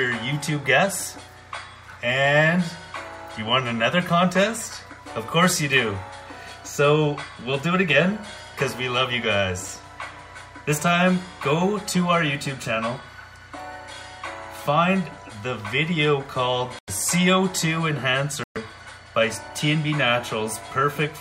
your YouTube guess. And you want another contest? Of course you do. So we'll do it again because we love you guys. This time, go to our YouTube channel, find the video called the CO2 Enhancer by TNB Naturals, perfect